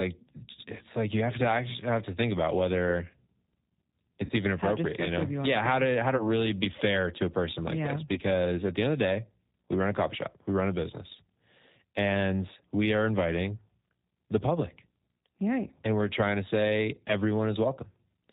like it's like you have to actually have to think about whether it's even appropriate. You know, you yeah, how to how to really be fair to a person like yeah. this because at the end of the day, we run a coffee shop, we run a business, and we are inviting the public. Right. And we're trying to say everyone is welcome.